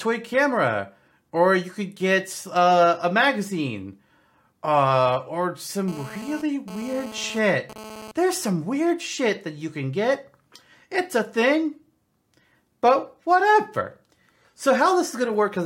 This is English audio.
toy camera, or you could get uh, a magazine, uh, or some really weird shit. There's some weird shit that you can get. It's a thing, but whatever. So how this is gonna work as